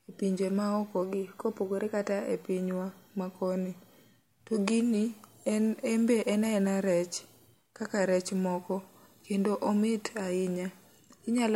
e pinje ma oko gi, kopogore kata e pinywa ma koni. To gini en embe en aena rech kaka rech ma moko. Kendo omit ahinya, inyalo